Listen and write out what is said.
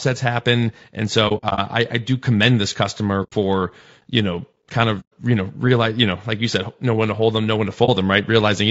upsets happen, and so uh, I, I do commend this customer for you know kind of you know realize you know like you said no one to hold them no one to fold them right realizing you